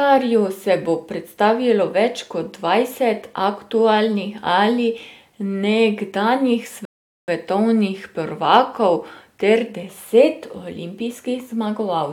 se bo predstavilo več kot dvajset aktualnih ali nekdanjih svetovnih prvakov ter deset olimpijskih zmagovalcev.